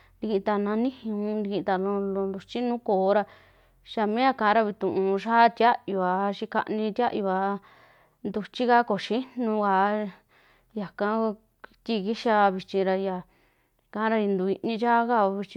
ntikitana nixii un ntikitatu loo ntuchi, nuu koora xiaa mia kara tuu xiaa tiayuaa xii kani tiayua ntuchika ko xiinuu kaa yaka kuiti kixaa vichira ya yaka ra tuini chaaka vichira